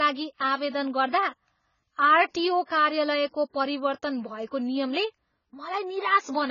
लागि आवेदन गर्दा आरटिओ कार्यालयको परिवर्तन भएको नियमले मलाई निराश